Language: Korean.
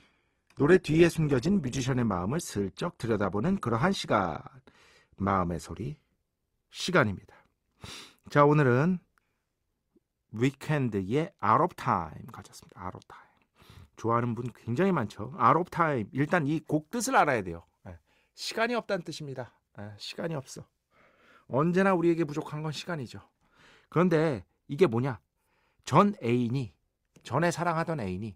노래 뒤에 숨겨진 뮤지션의 마음을 슬쩍 들여다보는 그러한 시간 마음의 소리 시간입니다. 자 오늘은 위켄드의 아롭 타임 가졌습니다. 아롭 타임 좋아하는 분 굉장히 많죠. 아롭 타임 일단 이 곡 뜻을 알아야 돼요. 예. 시간이 없다는 뜻입니다. 예, 시간이 없어. 언제나 우리에게 부족한 건 시간이죠. 그런데 이게 뭐냐? 전 애인이 전에 사랑하던 애인이